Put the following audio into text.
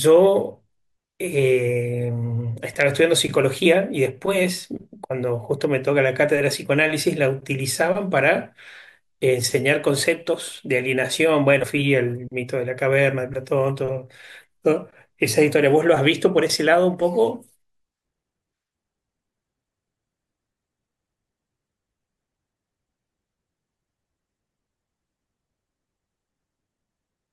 Yo eh, estaba estudiando psicología y después, cuando justo me toca la cátedra de psicoanálisis, la utilizaban para enseñar conceptos de alienación, bueno, filosofía, el mito de la caverna, de Platón, todo, todo. Esa historia, ¿vos lo has visto por ese lado un poco?